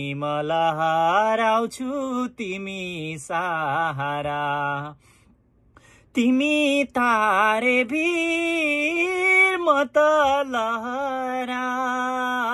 मला हाराउँछु तिमी सहारा तिमी तारे भिर म त लहरा